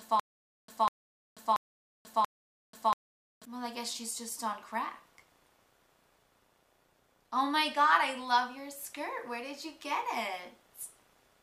well, I guess she's just on crack. Oh my God, I love your skirt. Where did you get it?